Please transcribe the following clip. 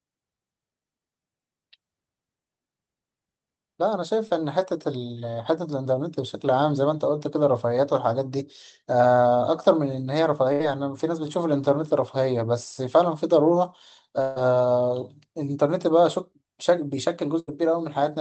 لا انا شايف ان حته ال... حته الانترنت بشكل عام زي ما انت قلت كده رفاهيات والحاجات دي آه، اكتر من ان هي رفاهيه يعني في ناس بتشوف الانترنت رفاهيه بس فعلا في ضروره آه، الانترنت بقى شك... شك... بيشكل جزء كبير قوي من حياتنا